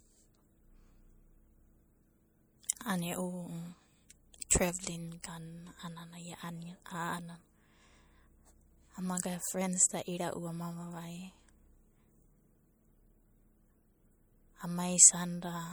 A'ana e'u trevlin a'ananai a'ania. Amaga frens da ira'u ama vavai ama isanda